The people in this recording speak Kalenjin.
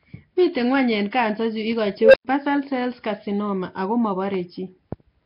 Miten ng'wony en kansa chu igo basal cell carcinoma ago mobore chi